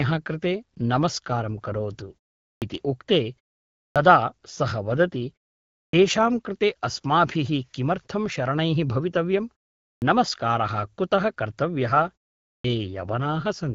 कृते नमस्कारं करोतु इति उक्ते तदा सः वदति तेषां कृते अस्माभि: किमर्थं शरणैः भवितव्यम् नमस्कार: कुत: कर्तव्यः ते यवना: सन्ति